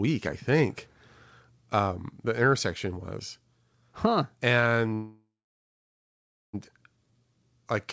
week, I think. Um, the intersection was, huh? And like,